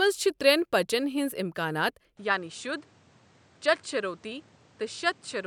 منٛز چھِ ترٛٮ۪ن پچَن ہٕنٛز امکانات، یعنی شدھ، چتشروتی، تہٕ شتشروتی۔